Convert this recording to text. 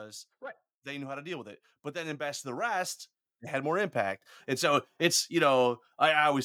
because right. they knew how to deal with it. But then in Best of the Rest, had more impact. And so it's, you know, I, I, always